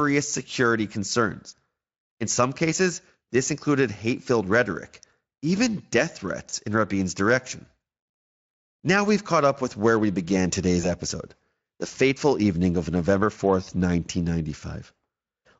security concerns. In some cases, this included hate filled rhetoric, even death threats in Rabin's direction. Now we've caught up with where we began today's episode the fateful evening of November 4th, 1995.